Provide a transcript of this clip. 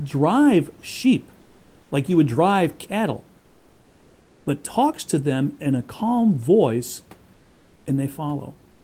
drive sheep like you would drive cattle, but talks to them in a calm voice and they follow.